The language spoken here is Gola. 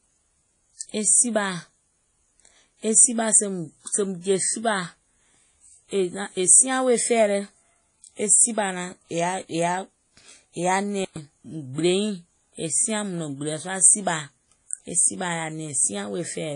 E sìɓaà, e sìɓaà, sèèùm jè siɓaà, è siaŋ wèè fɛ̀ɛ̀ lɛ. È yaà nɛ̀ŋ mùŋ gbìlèìŋ, è siaŋ mùŋ nɔ̀ŋ gbìlà sùà sìɓaà, e sìɓaà yaà nɛ̀ŋ siaŋ wèè fɛ̀ɛ̀ɛ.